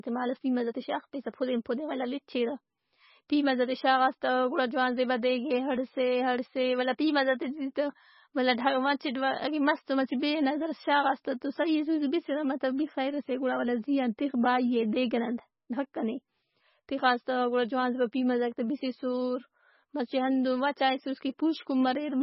ئے۔ مالوپیمازات ئے شاغپیسک پُدین پدین ولدا لِچّیرہ۔ پیمازات ئے شاغاس تا گُڑا جوان زیبا دیگ ئے ہڑسہ ہڑسہ ولدا پیمازات ئے ولدا مچٹ اگہ مس تو مچہ بے ئنا زرس شاغاس تا صحیح اے زُو زو بِسِرہ۔ متو بھی خیر ئس اے گُڑا ولدا زیّ آن تِخ بائی ئے دیگ ئنا تا ڈھکن ئے۔ تؐخاس تا گُڑا جوان زیبا پیمازاک تا بِسِسُر۔ بس چہ ہندن وا چائسُس کہ پُوشکُن مریر۔